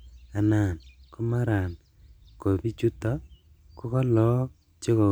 anan komaran anan kobichuton ko kolook